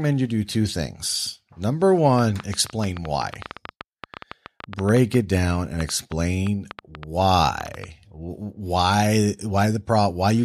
you do two things. Number one, explain why. Break it down and explain why, why, why the pro, why you